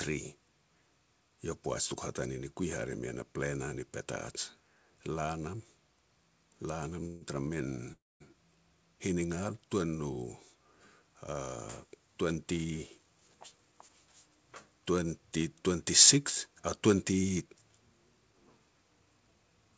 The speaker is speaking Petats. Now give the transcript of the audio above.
tri. Eiau poaj tuku hatane ni kui hare mean a Planner ni Petats. La nam, la nam tara min hinigal tuan no twenty, twenty, twenty six a twenty-sixteen